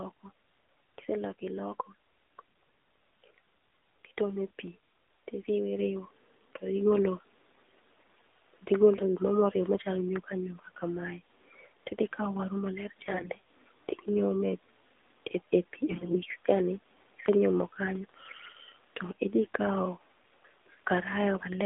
iloko. Kise loko iloko, iketone pi, tiriwo iriwo, to dhi golo, dhi golo gimoro moriw machal nyuka nyuka kamae. Tidhi kawo waru maler chande, tinyume e stia ni. Kise nyumo kanyo, to idhi kawo karaya maler,